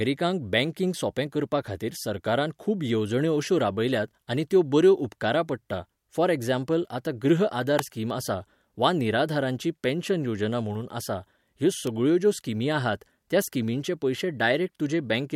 नागरिकांक बँकिंग सोंपें करपाखातीर सरकारान खूब येवजण्यो अश्यो राबयल्यात, आनी त्यो बऱ्यो उपकारा पडटा, फॉर एक्झांपल आतां गृह आधार स्कीम आसा, वा निराधारांची पेन्शन योजना म्हुणून आसा, ह्यो सगळ्यो ज्यो स्किमी आसात, त्या स्किमिंचे पयशे डायरेक्ट तुजे बँकेंत